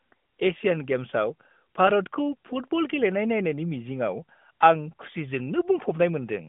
एशियान गेम्सआव भारतखौ फुटबल गेलेनाय नायनायनि मिजिंआव आं खुसिजों बुंफबनाय मोनदों।